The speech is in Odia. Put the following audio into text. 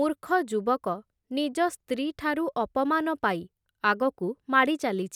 ମୂର୍ଖ ଯୁବକ ନିଜ ସ୍ତ୍ରୀଠାରୁ ଅପମାନ ପାଇ, ଆଗକୁ ମାଡ଼ିଚାଲିଛି